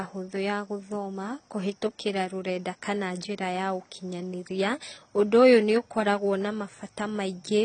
hũthũ ya gũthoma, kũhĩtũkĩra rũrenda kana njĩra ya ũkĩnyanĩrĩa. Ũndũ ũyũ nĩ ũkoragwo na mabata maingĩ